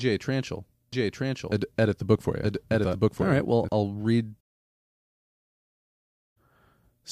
Tranchel ed- edit the book for you. I thought, all right, well, I'll read